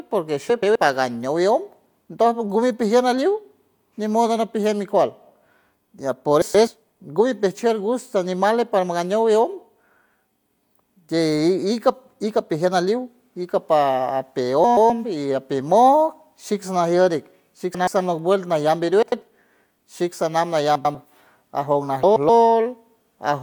porque sheven pagañou youn dok gubi pijier nalium nimodo mapijiel micualt, por es gubipichield gusto animales paramagañeu ñou di igapijiel aliut igapa api oundi y api moou shix najioric shix anawlok bioc narambi guit, shix anaiba now, ajom naloj,